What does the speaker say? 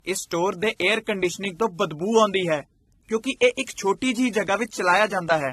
ਇਸ ਸਟੋਰ ਦੇ air conditioning ਤੋਂ ਬਦਬੂ ਆਉਂਦੀ ਹੈ ਕਿਉਂਕਿ ਇਹ ਇੱਕ ਛੋਟੀ ਜਿਹੀ ਜਗ੍ਹਾ ਵਿੱਚ ਚਲਾਇਆ ਜਾਂਦਾ ਹੈ।